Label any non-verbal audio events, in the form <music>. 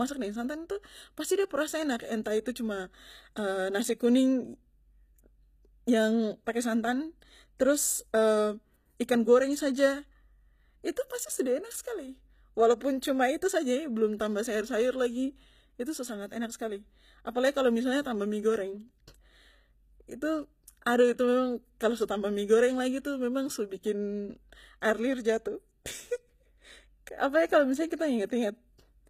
masak deng santan itu pasti de pu rasa enak entah itu cuma <hesitation> nasi kuning <hesitation> yang pake santan trus <hesitation> ikan goreng saja itu pasti sudah enak skali walaupun cuma itu saja <hesitation> belum tambah sayur sayur lagi itu su sangat enak skali apalagi kalo misalnya tambah mie goreng <noise> itu aduh itu memang kalo su tambah mie goreng lagi tuh memang su bikin air liur jatuh <laughs> apalagi kalo misalnya kita ingat ingat